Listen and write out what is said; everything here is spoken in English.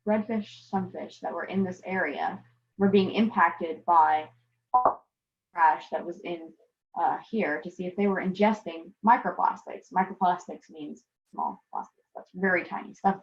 redfish, sunfish that were in this area were being impacted by trash that was in uh, here to see if they were ingesting microplastics. Microplastics means small plastics. That's very tiny stuff.